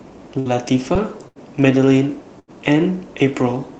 Latifah Madelyn and April